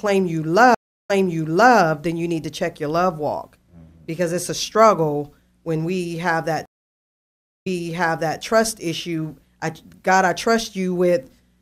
claim you love, then you need to check your love walk because it's a struggle when we have that trust issue. I, God, I trust you with,